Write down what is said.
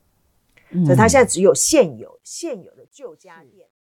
所以他现在只有现有现有的旧家电，